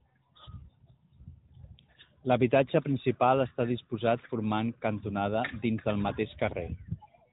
L'habitatge principal està disposat formant cantonada dins del mateix carrer.